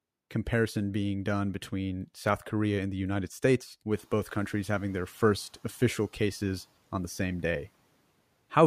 comparison being done between South Korea and the United States, with both countries having their first official cases on the same day. How